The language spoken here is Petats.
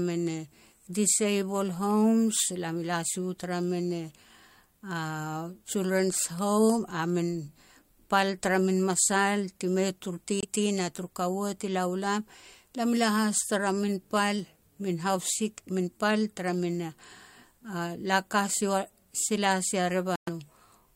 mini disable homes, lam i la si u tara min i a childrens home, a min pal tara min masal ti mei turu titi na turu kuau ti la u lam. Lam i la has tara min pal, min hausik min pal tara min, laka si- sila sia revan